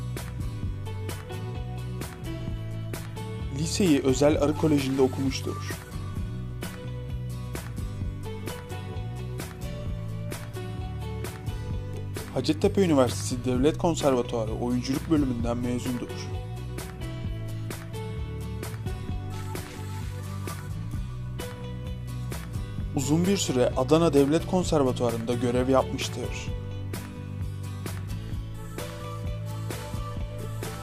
Liseyi özel arı kolejinde okumuştur. Hacettepe Üniversitesi Devlet Konservatuarı Oyunculuk Bölümünden mezundur. uzun bir süre Adana Devlet Konservatuvarında görev yapmıştır.